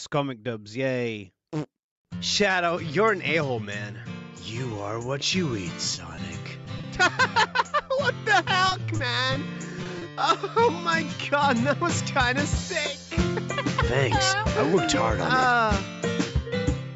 Ciscomic Dubz, yay. Shadow, you're an a-hole, man. You are what you eat, Sonic. what the heck, man? Oh my god, that was kinda sick. Thanks. I worked hard on it. Ah.